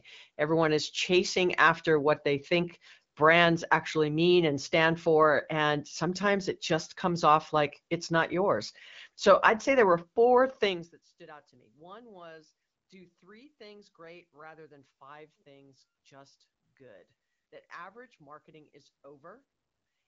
Everyone is chasing after what they think brands actually mean and stand for. And sometimes it just comes off like it's not yours. So I'd say there were four things that stood out to me. One was do three things great rather than five things just good, that average marketing is over.